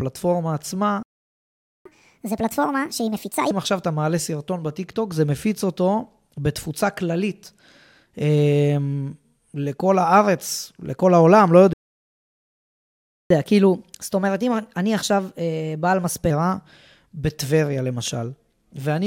הפלטפורמה עצמה, זה פלטפורמה שהיא מפיצה, אם עכשיו אתה מעלה סרטון בטיקטוק, זה מפיץ אותו בתפוצה כללית. אמ, לכל הארץ, לכל העולם, לא יודע, כאילו, זאת אומרת, אם אני עכשיו אה, בעל מספרה בטבריה, למשל, ואני